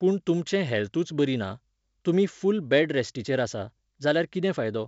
पूण तुमचे हॅल्थूच बरी ना, तुमी फूल बॅड रेस्टीचेर आसा, जाल्यार कितें फायदो?